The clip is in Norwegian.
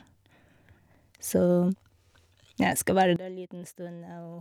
Så, ja, skal være der liten stund og...